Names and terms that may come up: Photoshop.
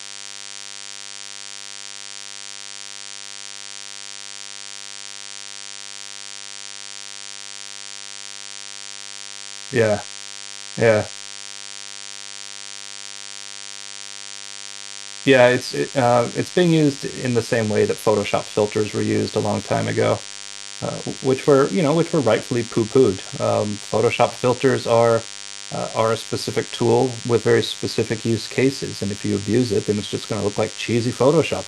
Yeah, yeah. Yeah, it's it, uh, it's being used in the same way that Photoshop filters were used a long time ago, uh, which were, you know, which were rightfully poo-pooed. Um, Photoshop filters are uh, are a specific tool with very specific use cases, and if you abuse it, then it's just going to look like cheesy Photoshop